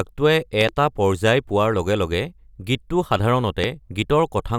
ৰাগটোৱে এটা পৰ্যায় পোৱাৰ লগে লগে, গীতটো সাধাৰণতে গীতৰ